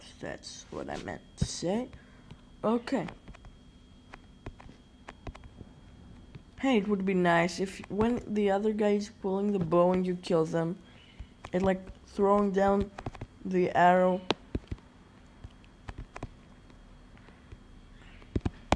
That's what I meant to say. Okay. Hey, it would be nice if when the other guy is pulling the bow and you kill them, it like throwing down the arrow.